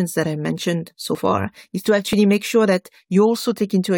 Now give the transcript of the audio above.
that I mentioned so far is to actually make sure that you also take into